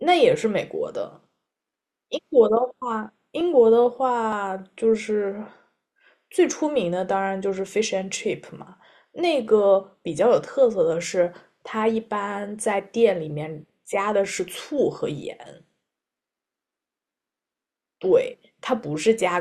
那也是美国的，英国的话，英国的话就是最出名的，当然就是 fish and chip 嘛。那个比较有特色的是，它一般在店里面加的是醋和盐，它不是加